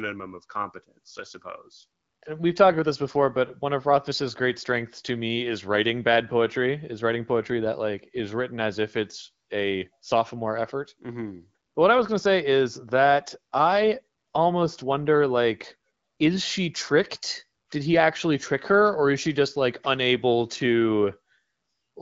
minimum of competence, I suppose and we've talked about this before, but one of Rothfuss's great strengths to me is writing bad poetry, is writing poetry that like is written as if it's a sophomore effort. Mm-hmm. But what I was going to say is that I almost wonder like is she tricked? Did he actually trick her or is she just like unable to